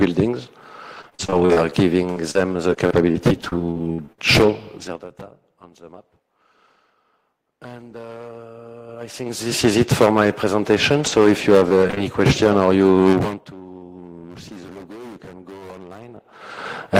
buildings so we are giving them the capability to show their data on the map. And uh, I think this is it for my presentation. So if you have uh, any question or you want to see the logo, you can go online